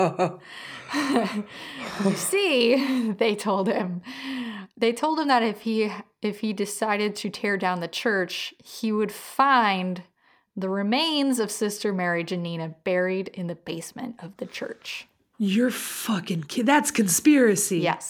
see, they told him. They told him that if he if he decided to tear down the church, he would find the remains of Sister Mary Janina buried in the basement of the church. You're fucking kid. That's conspiracy. Yes,